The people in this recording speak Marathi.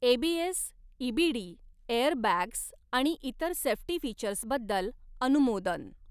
एबीएस, इबीडी, एअर बॅग्ज आणि इतर सेफ्टी फीचर्सबद्दल अनुमोदन.